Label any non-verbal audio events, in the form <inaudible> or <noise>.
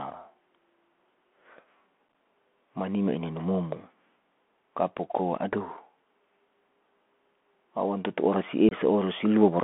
<hesitation> manime ininu momo kapo koa adoh a'u am tutu oras esa, orasi lua baru